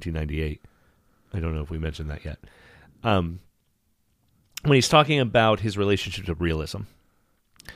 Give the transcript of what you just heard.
1998. I don't know if we mentioned that yet. Um, when he's talking about his relationship to realism